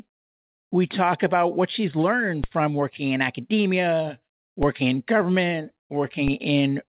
We talk about what she's learned from working in academia, working in government, working in